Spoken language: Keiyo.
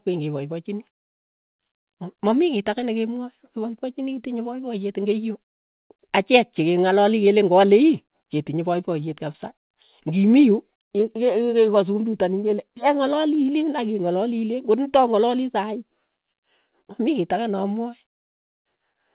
keny ke paipachini, aa mamii kit ake nekemwae, kipaipachini kitinye poipoyeet eng' keiyo, achek chekengalali keleen kaleii, ketinye poipoyeet kapsa, ng'imiyu, ii- kekasu eng' pitonin kele keng'alali ileen ak ing'alali ileen, ko nitok ang'alali saii, mamii kiit ake na amwae,